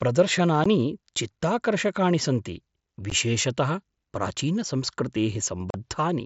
प्रदर्शनानि चित्ताकर्षकाणि सन्ति, विशेषतः प्राचीनसंस्कृतेः सम्बद्धानि।